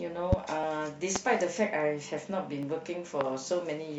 you know uh despite the fact I have not been working for so many